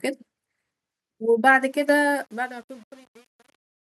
وكده وبعد كده بعد ما بتنخلي الدقيق كويس بتجيبي